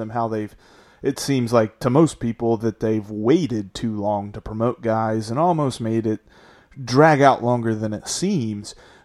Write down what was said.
how they've it seems like to most people that they've waited too long to promote guys and almost made it drag out longer than it seems.